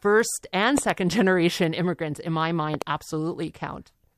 first and second generation immigrants in my mind absolutely count.